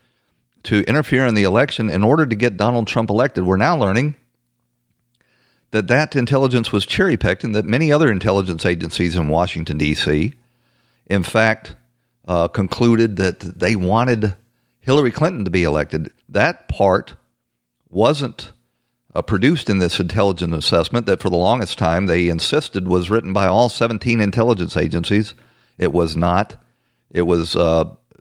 to interfere in the election in order to get Donald Trump elected. We're now learning that that intelligence was cherry picked, and that many other intelligence agencies in Washington D.C. in fact uh, concluded that they wanted Hillary Clinton to be elected. That part wasn't uh, produced in this intelligence assessment that for the longest time they insisted was written by all 17 intelligence agencies. It was not. It was uh,